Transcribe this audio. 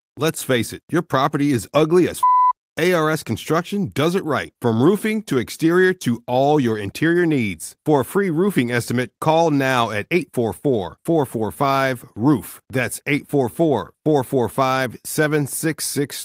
Let's face it, your property is ugly as f- ARS Construction does it right. From roofing to exterior to all your interior needs. For a free roofing estimate, call now at 844 445 ROOF. That's 844 445 7663.